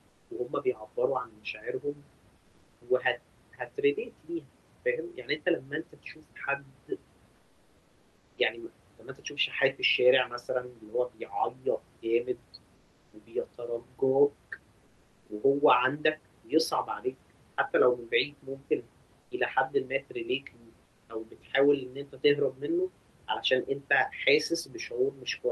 وهم بيعبروا عن مشاعرهم وهت هتريليت ليها فاهم؟ يعني انت لما انت تشوف حد يعني لما انت تشوف شحات في الشارع مثلا اللي هو بيعيط جامد وبيترجى وهو عندك بيصعب عليك حتى لو من بعيد ممكن إلى حد ما تريليت ليه أو بتحاول إن أنت تهرب منه علشان أنت حاسس بشعور مش